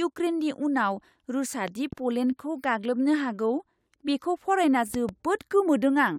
इऊक्रेननि उनाव रुसआदि प'लेन्डखौ गाग्लोबनो हागौ, बेखौ फरायना जोबोद गोमोदों आं!